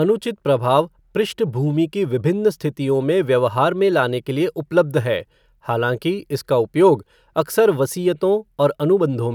अनुचित प्रभाव पृष्ठभूमि की विभिन्न स्थितियों में व्यवहार में लाने के लिए उपलब्ध है, हालांकि इसका उपयोग अक्सर वसीयतों और अनुबंधों